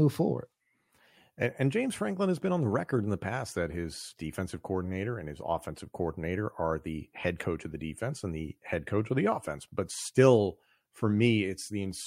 move forward and, and, james franklin has been on the record in the past that his defensive coordinator and his offensive coordinator are the head coach of the defense and the head coach of the offense but still for me, it's the